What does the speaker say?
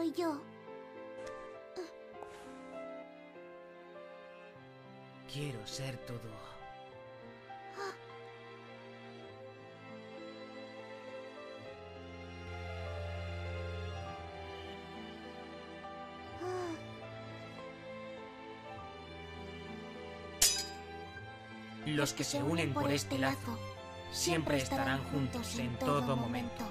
yo. Quiero ser todo. Los que se unen por este, este lazo siempre estarán juntos en todo momento.